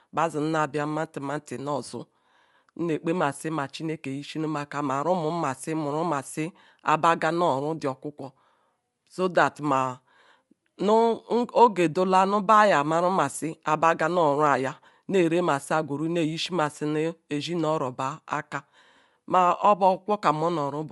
nbah azim nah abia nmali mali noh ozu nne kpemasi chineke yishinima akah mag ruma masi a baga noh oru the okukwo so that mah nu oge dula bah ayah meru masi hebaga noh oru ayah neh ere masia gweru neh eyishimasini ezi no-oro bah akah mah obu okukwo kam onoh